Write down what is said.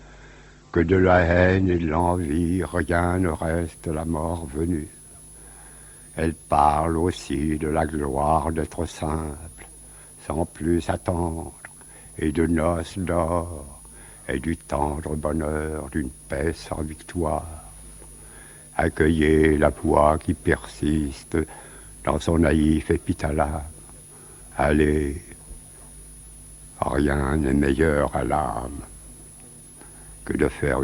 que de la haine et de l'envie rien ne reste la mort venue. Elle parle aussi de la gloire d'être simple, sans plus attendre, et de noces d'or, et du tendre bonheur d'une paix sans victoire accueillez la voix qui persiste dans son naïf épithalame. Allez, rien n'est meilleur à l'âme que de faire